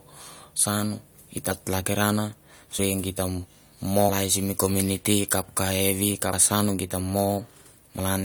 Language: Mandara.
saun. ita tlakiran a suri geit ta mo kalai simi komuniti kap saun. malan